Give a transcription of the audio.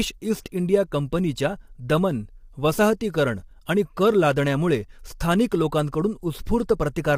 east India कंपनीच्या दमन, वसाहतीकरण आणि कर लादण्यामुळे स्थानिक लोकांकडून उस्फूर्त प्रतिकार